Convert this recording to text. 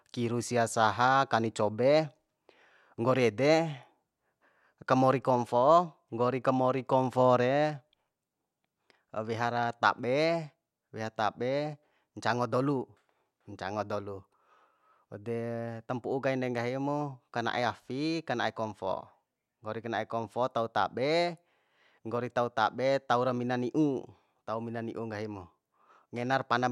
kiru sia saha kani cobe nggori ede kamori komfo nggori kamori kangfo re weha ra tabe weha tabe ncango dolu ncango dolu de tampu'u kain de nggahi mu kana'e afi kana'e konfo nggori kana'e komfo tau tabe nggori tau tabe taura mina ni'u tau mina ni'u nggahimu ngenar pana